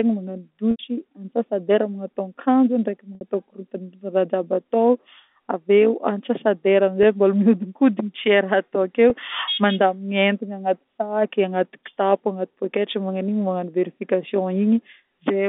magnano douche, antsasa-dera magnatô akanjo ndreky magnatô korontakorontandraha jiaby atô, avy eo antsasa-dera aminje mbola miodikodigna tsy he raha atô akeo mandamina entagna agnaty sac, agnaty kitapo, agnaty pôketra magnanigny magnano vérification igny ze